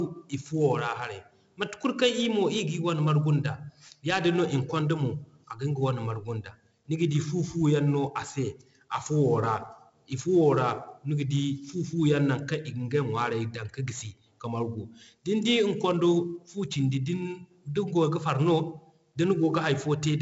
i fuwo ra haray. Mate kulu kaŋ ii mo ii gir wane margun da, yaadin no Nkondo mo a giŋ ga wane margun da. Niga di fu fu yaŋ no a se a fuwo ra i fuwo ra niga di fu fu yaŋ nan kaŋ i giŋ gay ŋwaaray dan ka gisi ka margu. Din di Nkondo fu cindi din goo ga far no, din goo ga hay fo te